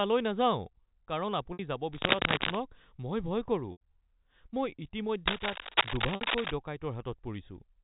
তালৈ নাযাওঁ কাৰণ আপুনি যাব বিচৰা ঠাইখনক মই ভয় কৰোঁ। মই ইতিমধ্যে তাত দুবাৰকৈ ডকাইতৰ হাতত পৰিছো